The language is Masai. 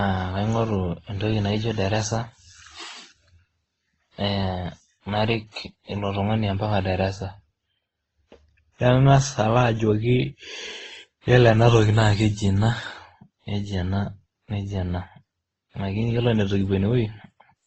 kaingoru entoki naijo darasa ,narik ilo tungani mpaka darasa .Nangas alo ajoki yilo ena toki naa keji ena nejia ena nejia ena. Lakini yiolo angas eton eitu kipuo ineweji,